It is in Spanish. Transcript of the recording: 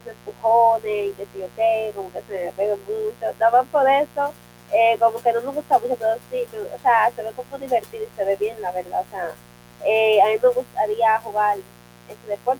de empujones y que sí, ok, como que se me pegue mucho. También por eso, eh, como que no me gusta mucho, pero sí, me, o sea, se ve como divertido y se ve bien, la verdad. O sea, eh, a mí me gustaría jugar ese deporte